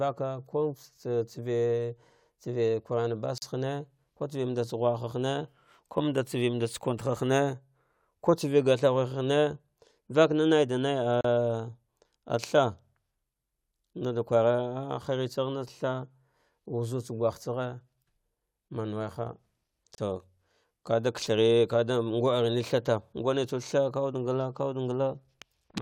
vaka katse tsave tsave kuranbasahane ko tsale tsamanɗa tsa ghuha hane, komɗe tsave kunve harhanne ko tseve gathahure hahave gatena naiɗai nai that naɗa kwara ah haritsagh natsa thigh, wuzu tsa guhg tsagha mmanawe ha to kaɗa kathare kaɗa ngwame thigh nguvne tsa wude thaghta ka wute ngallah kawuɗe ngall